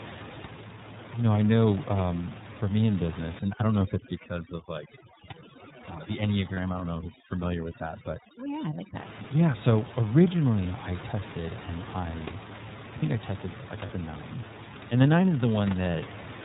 You know, I know um, for me in business, and I don't know if it's because of like uh, the Enneagram. I don't know who's familiar with that, but oh yeah, I like that. Yeah. So originally I tested, and I, I think I tested that like as a nine, and the nine is the one that